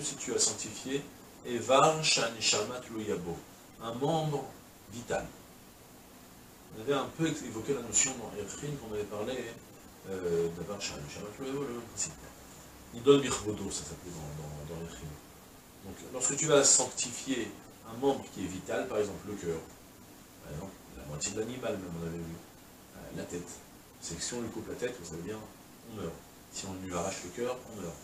si tu as sanctifié Shan Shamat loyabo, un membre vital. On avait un peu évoqué la notion dans Echim qu'on avait parlé euh, Shan Shamat le principe. Il donne ça s'appelait dans, dans, Donc lorsque tu vas sanctifier un membre qui est vital, par exemple le cœur, par exemple, la moitié de l'animal même, on avait vu, euh, la tête. C'est que si on lui coupe la tête, vous savez bien, on meurt. Si on lui arrache le cœur, on meurt.